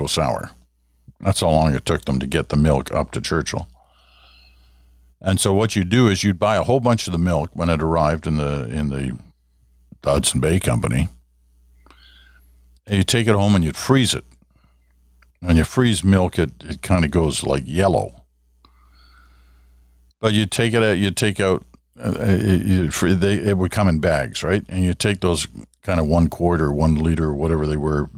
sour. That's how long it took them to get the milk up to Churchill. And so what you do is you'd buy a whole bunch of the milk when it arrived in the in the Hudson Bay Company, and you take it home and you'd freeze it. When you freeze milk, it, it kind of goes like yellow. But you take it out, you take out, uh, it, uh, they, it would come in bags, right? And you take those kind of one quarter, one liter, whatever they were,